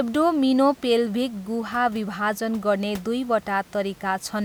Abdominopelvic गुहा विभाजन गर्ने दुईवटा तरिका छन्।